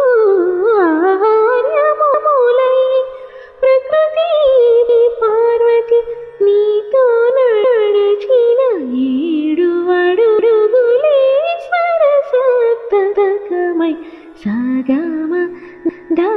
my సాగామ